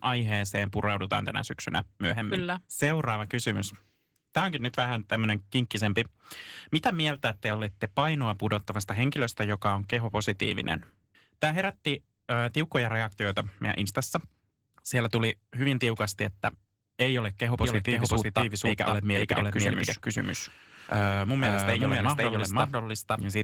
aiheeseen pureudutaan tänä syksynä myöhemmin. Kyllä. Seuraava kysymys. Tämä onkin nyt vähän tämmöinen kinkkisempi. Mitä mieltä te olette painoa pudottavasta henkilöstä, joka on kehopositiivinen? Tämä herätti ö, tiukkoja reaktioita meidän Instassa. Siellä tuli hyvin tiukasti, että ei ole kehopositiivisuutta eikä ole mielipidekysymys. Öö, mun mielestä ei ole mahdollista. Ja sitten